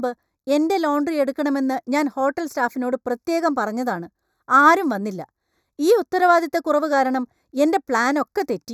എന്‍റെ ലോണ്‍ഡ്റി എടുക്കണമെന്ന് ഞാൻ ഹോട്ടൽ സ്റ്റാഫിനോട് പ്രത്യേകം പറഞ്ഞതാണ്, ആരും വന്നില്ല. ഈ ഉത്തരവാദിത്തക്കുറവ് കാരണം എന്‍റെ പ്ലാനൊക്കെ തെറ്റി.